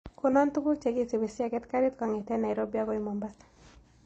Konon tuguk chegisipii siaget garit kong'eten nairobi agoi mombasa